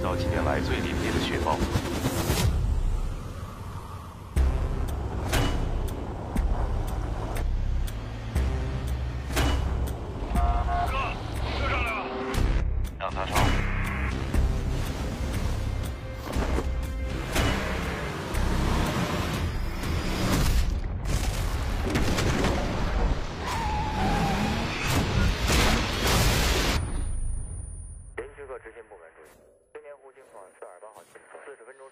造近年来最凛冽的雪暴。哥，车上来了。让他。各执行部门注意，青天湖京广四二八号机，四十分钟